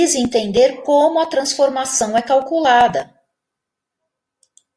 entender como a transformação é calculada.